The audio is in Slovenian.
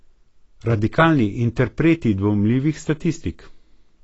Radikalni interpreti dvomljivih statistik.